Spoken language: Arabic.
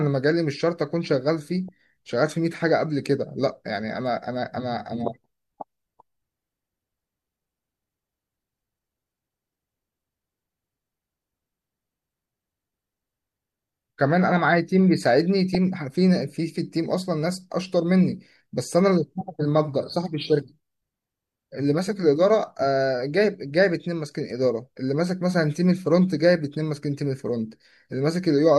ان مجالي مش شرط اكون شغال فيه شغال في 100 حاجه قبل كده لا يعني انا انا انا انا كمان انا معايا تيم بيساعدني تيم في في في التيم اصلا ناس اشطر مني بس انا اللي صاحب المبدأ صاحب الشركه اللي ماسك الاداره آه جايب جايب اتنين ماسكين اداره اللي ماسك مثلا تيم الفرونت جايب اتنين ماسكين تيم الفرونت اللي ماسك اليو